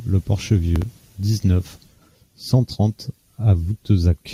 le Porche Vieux, dix-neuf, cent trente à Voutezac